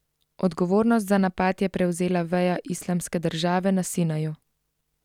Odgovornost za napad je prevzela veja Islamske države na Sinaju.